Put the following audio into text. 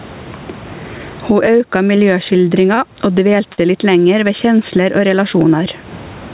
Ho auka miljøskildringa og dvelte litt lenger ved kjensler og relasjonar.